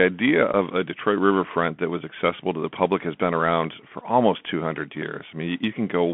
idea of a Detroit riverfront that was accessible to the public has been around for almost 200 years. I mean, you can go